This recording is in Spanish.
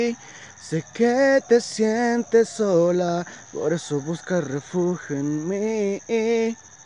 Sé que te sientes sola, por eso busca refugio en mí. Y